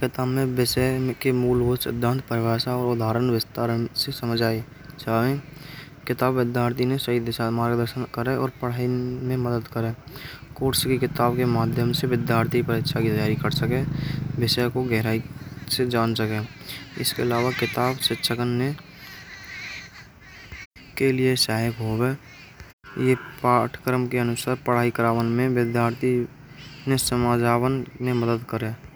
काम में विषय सिद्धांत परिभाषा और उदाहरण विस्तार से समझाए जाए। किताब दी ने सही दिशा मार्गदर्शन करें और पढ़ाई में मदद करें। कोर्स की किताब के माध्यम से विद्याथी परीक्षा की तैयारी कर सके। विषय को गहराई से जान सके। इसके अलावा किताब शिक्षागण ने उनके लिए शायद होगा। पाठ्यक्रम के अनुसार पढ़ाई करावल में विद्याथी समझावन में मदद करें।